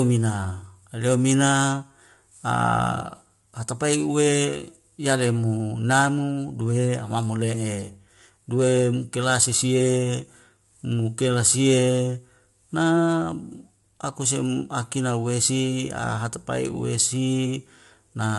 mina aleo mina a hatapae uwe yalemu namu duwe amamole'e duwem kelas sisie mukelasie na aku sem akina wesi ahatapae uwesi na